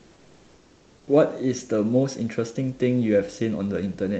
what is the most interesting thing you have seen on the internet